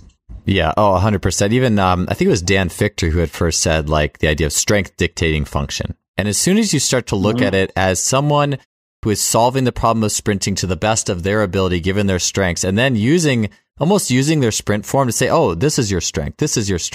Yeah. Oh, 100%. Even, um, I think it was Dan Fichter who had first said, like, the idea of strength dictating function. And as soon as you start to look mm-hmm. at it as someone who is solving the problem of sprinting to the best of their ability, given their strengths, and then using almost using their sprint form to say, oh, this is your strength. This is your